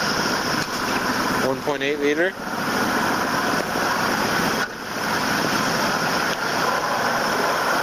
One point eight liter.